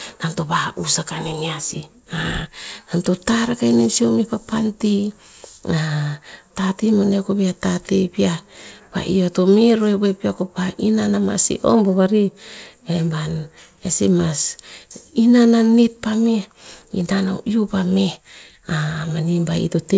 nom to va'us akah nonia sih. nom to tarr rakah no sih o meo papan ti. tateh boneh koveh, a tateh viah. Va'i eo to meh ro eh we peo ko pa inan ama sih oh bo vari. Eh ban, eh sih mas inan a nid pa meh, inan o iuh pa meh. mani ba ito